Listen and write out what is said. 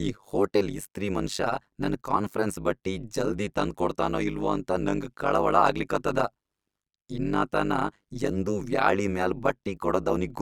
ಈ ಹೋಟೆಲ್ ಇಸ್ತ್ರಿ ಮನಷಾ ನನ್ ಕಾನ್ಫರೆನ್ಸ್ ಬಟ್ಟಿ ಜಲ್ದಿ ತಂದ್ಕೊಡ್ತಾನೋ ಇಲ್ವೋ ಅಂತ ನಂಗ ಕಳವಳ ಆಗ್ಲಿಕತ್ತದ. ಇನ್ನಾತನಾ ಯಂದೂ ವ್ಯಾಳಿ ಮ್ಯಾಲ್ ಬಟ್ಟಿಕೊಡದ್ ಅವ್ನಿಗಿ